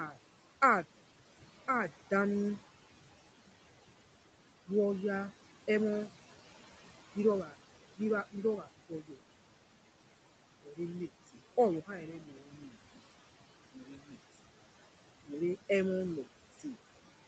ha ha ha dami rou oya emo niro na niro na koko yo roremete oyakharere roi emobe roremete rore emonote